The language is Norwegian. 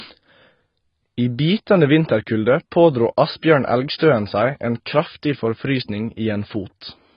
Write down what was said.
I bitende vinterkulde pådro Asbjørn Elgstøen seg en kraftig forfrysning i en fot.